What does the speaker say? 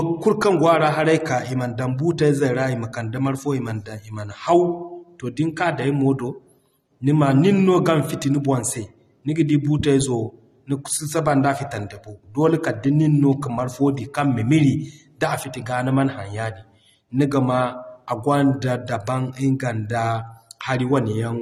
kulu kaŋ goo a ra haray k'a, i m'an dan buutay ze ra, i ma kande marfo i man haw, din k'a daymo do nima nin no gana fiti ni boŋ se. Niga di buutay zo ni si sabanda fitante fo, doole kala nin no ga marfo din kaŋ mimiri g'a fiti gaa niman haŋ yaadin. Niga maa a gonda daban nga nda hari wane yaŋ